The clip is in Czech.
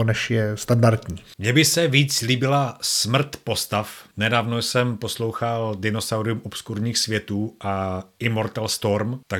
než je standardní. Mně by se víc líbila smrt postav. Nedávno jsem poslouchal Dinosaurium obskurních světů a Immortal Storm, takže